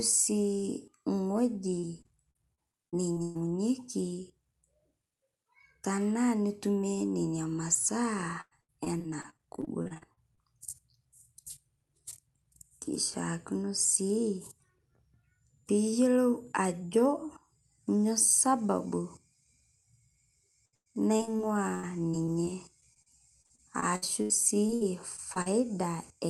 sii ng'oji nainyang'unyeki tanaa nitumie nenia masaa ena kuguran. Keishaakino sii piiyelou ajo nyo sababu, naing'ua ninye aashu sii faida